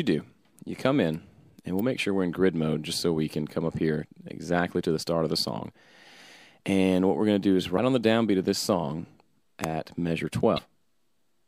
you do you come in and we'll make sure we're in grid mode just so we can come up here exactly to the start of the song and what we're going to do is right on the downbeat of this song at measure 12